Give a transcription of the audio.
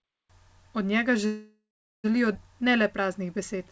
Od njega želijo ne le praznih besed.